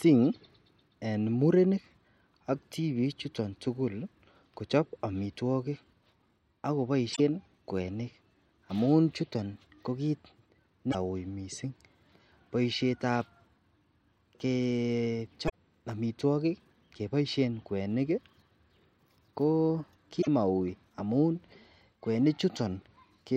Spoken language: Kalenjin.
en murenik ak tibiik chuton tugul kochob omitwogiik koboishen kweniik, amuun chuton ko kiit nemauu mising boisheet ab kechoob omitwogik keboishenkweniik iih ,ko nemauu amuun kwenik chuton